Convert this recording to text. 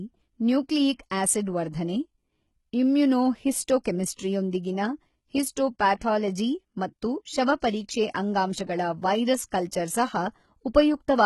Nucleic acid ವರ್ಧನೆ, ಇಮ್ಯುನೊಹಿಸ್ಟೊಕೆಮಿಸ್ಟ್ರಿಯೊಂದಿಗಿನ histopathology ಮತ್ತು ಶವಪರೀಕ್ಷೆ ಅಂಗಾಂಶಗಳ ವೈರಸ್ ಕಲ್ಚರ್ ಸಹ ಉಪಯುಕ್ತವಾಗುತ್ತದೆ.